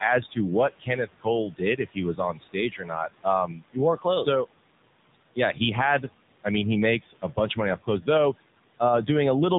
as to what Kenneth Cole did if he was on stage or not. Um, he wore clothes, so yeah, he had. I mean, he makes a bunch of money off clothes, though. Uh, doing a little